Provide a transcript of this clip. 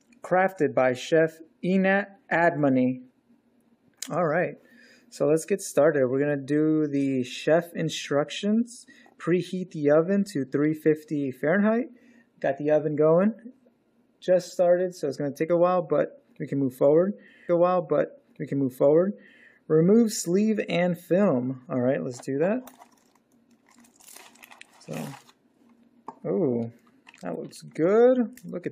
crafted by Chef Einat Admony. All right, so let's get started. We're gonna do the chef instructions. Preheat the oven to 350 Fahrenheit. Got the oven going, just started, so it's gonna take a while, but we can move forward. Remove sleeve and film. All right, let's do that. So, oh, that looks good. Look at